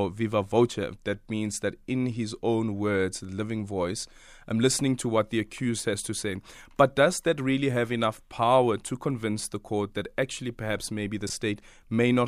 viva voce. That means that in his own words, living voice, I'm um, listening to what the accused has to say. But does that really have enough power to convince the court that actually perhaps maybe the state may not